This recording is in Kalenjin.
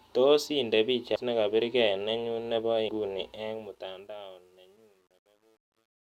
Tos' indee biichait negabir gee nenyuun ne po inguni eng' mutandao nenyun ne po kokwet